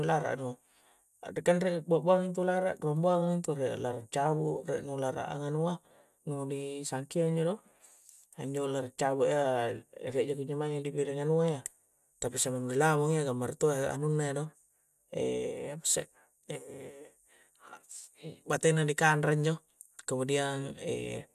lara' a' do anre' kan re' bu-buahang' intu' lara' nu buangan intu' e' lara' cangu', re' nu lara' anganua' nu' di sangkianjo' do injo' lara' cangu' ya, re' kunjo' mange' di biringi anu'a ya tapi samang di lamu' ya gammara' to' anunna ya do' e' apa isse', e' bate'na di kanre injo', kemudian e'